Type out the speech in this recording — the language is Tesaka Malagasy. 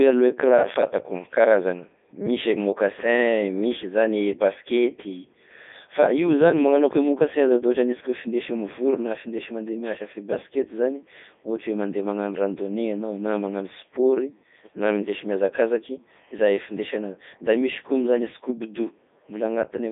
aloha e kiraro fantako karazany, misy e mocassin, misy zany e baskety, fa io zany magnano akô e mocassin zao da ohatry aniasika oe findesigny mivory na findesy mandeha miasa fa e baskety zany ohatry oe mandeha magnano randoner anao na magnano sport na mindesi-miazakazany, zay e findesa anazy, da misy koa amin'izany e scobidoo, mbola agnatiny